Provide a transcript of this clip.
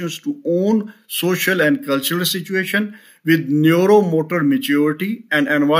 to own social and cultural situation with neuro motor maturity and